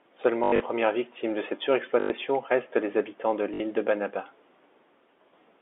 Seulement les premières victimes de cette surexploitation restent les habitants de l'île de Banaba.